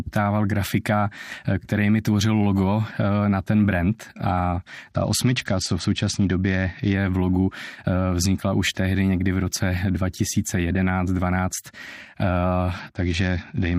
poptával grafika, eh, který mi tvořil logo eh, na ten brand a ta osmička, co v současné době je v logu, vznikla už tehdy někdy v roce 2011-12, takže dejme